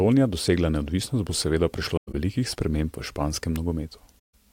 Katalonija dosegla neodvisnost, bo seveda prišlo do velikih sprememb v španskem nogometu.